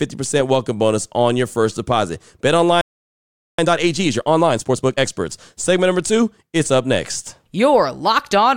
50% welcome bonus on your first deposit. Betonline.ag is your online sportsbook experts. Segment number two, it's up next. Your Locked On